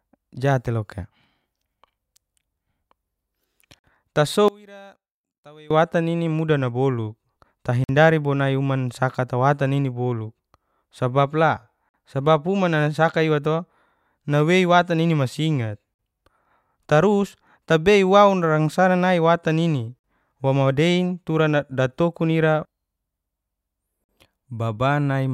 jat'te loka tasou ira `tawi watana nini mudana bolu tahindari ni bouman saka ta watan nini bolu. Sabap la, sabap umana nasaka iwa to nawei watan nini masingat, trus tabei waun rangsangan nai watan nini wo modei tura na datokun ira baban nai